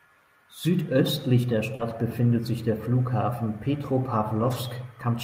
Südöstlich der Stadt befindet sich der Flughafen Petropawlowsk-Kamtschatski.